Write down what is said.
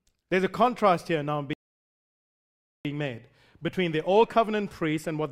There's a contrast here now being made between the old covenant priests and what